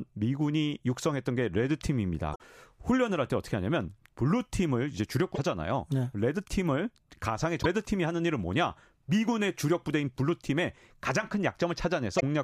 미군이 육성했던 게 레드 팀입니다. 훈련을 할 때 어떻게 하냐면 블루 팀을 이제 주력군으로 하잖아요. 네. 레드 팀을 가상의 레드 팀이 하는 일은 뭐냐? 미군의 주력 부대인 블루 팀의 가장 큰 약점을 찾아내서